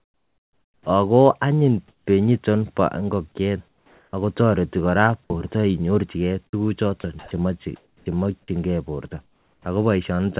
ako anyiny penyiton bo ingokiet ako toreti koraa borto inyorchigee tukuk choton chemochi chemokingee borto. Ako boishoniton